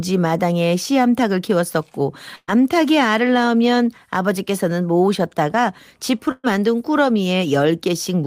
마당에 씨암탉을 키웠었고 암탉이 알을 낳으면 아버지께서는 모으셨다가 지으로 만든 꾸러미에 10개씩